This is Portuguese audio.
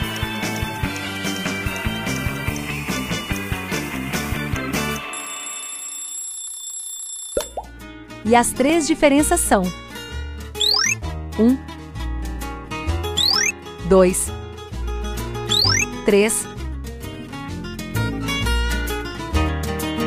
E as três diferenças são: 1, 2, 3.